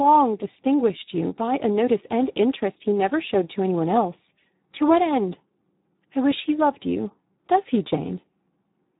long distinguished you by a notice and interest he never showed to anyone else. To what end? I wish he loved you. Does he, Jane?